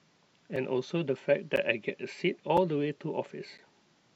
and also the fact that I get A seat all the way to office